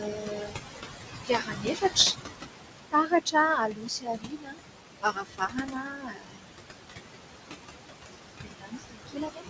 kodiarana efatra, fitaratra aloha sy aoriana, varavarana amin'ny sisiny andaniny sy ankilany,